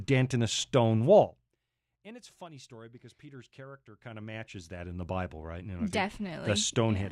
dent in a stone wall. And it's funny story because Peter's character kind of matches that in the Bible, right? You know, Definitely. The, the stone headed